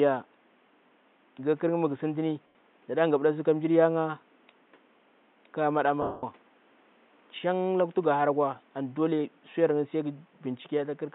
wadiya ga kakhir nga mighu sintini daɗa nghablasi ga iyayen ghwa ga mada maagwa. Shang laku ti ghu hara kwa an dole suyere ngni sai gh binchike